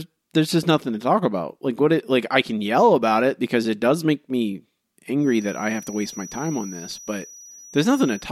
there's just nothing to talk about. Like what it like I can yell about it because it does make me angry that I have to waste my time on this, but there's nothing to